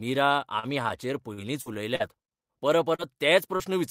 मीरा, आमी हाचेर पयलींच उलयल्यात! परपरत तेच प्रस्न